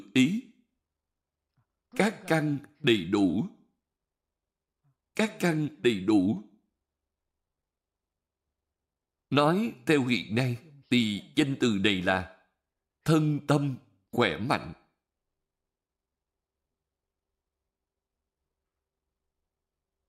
ý các căn đầy đủ các căn đầy đủ nói theo hiện nay thì danh từ này là thân tâm khỏe mạnh